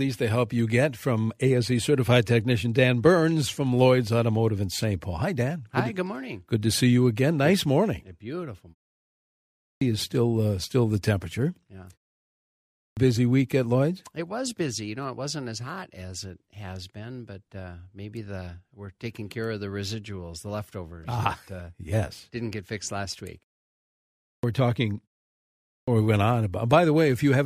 least the help you get from ASE certified technician Dan Burns from Lloyd's Automotive in St. Paul. Hi, Dan. Good Hi, to, good morning. Good to see you again. Nice morning. A beautiful morning. Yeah. is still uh, still the temperature. Yeah. busy week at Lloyd's? It was busy. You know, it wasn't as hot as it has been, but uh, maybe the we're taking care of the residuals, the leftovers. Ah, that, uh, yes. Didn't get fixed last week. were talking we went on. By the way, if you have